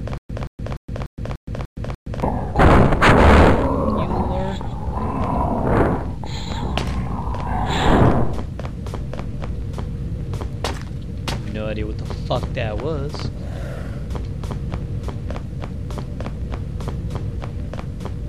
fuck that was.